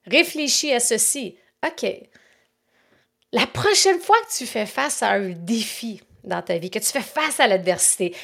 réfléchis à ceci. OK. La prochaine fois que tu fais face à un défi, dans ta vie, que tu fais face à l'adversité,